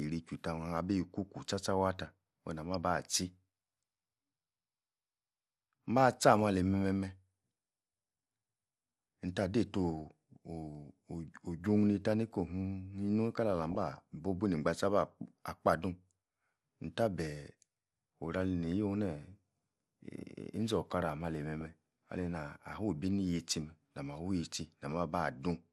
ju-tah meh, ahn-bi ku-ku tcha tcha wah-tah onu-na-mah. bah tcha, mah-tchi ah-meh-ali meh-meh-meh nta-dei-to o'h-o'h-o'h jun neita niko inn nunh kala-la-bah bu-buh ni-gbatse abah kpadu, nta-beeh, oru-aleni yuii-neeh, einzor-okara ameh-alimeh-meh aleina, ah-fu-bi ni0yeitchi, nah-mah fu yetchi nameh bah dun